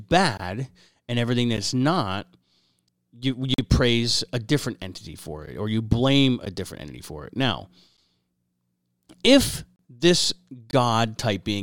bad and everything that's not, you you praise a different entity for it or you blame a different entity for it. Now, if this God type being